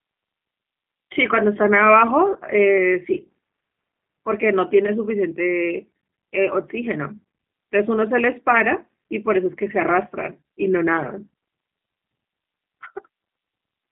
sí, cuando están abajo, eh, sí. porque no tiene suficiente eh, oxígeno. Entonces uno se les para y por eso es que se arrastran y no nadan.